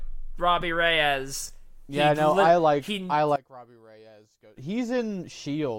Robbie Reyes. Yeah, he no, li- I like he... I like Robbie Reyes. Go- he's in Shield